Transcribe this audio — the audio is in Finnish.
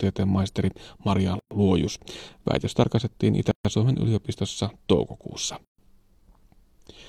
maisteri Maria Luojus. Väitös tarkastettiin Itä-Suomen yliopistossa toukokuussa.